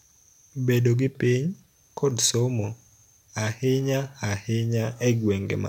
Bedo gi piny, kod somo, ahinya ahinya e gwenge ma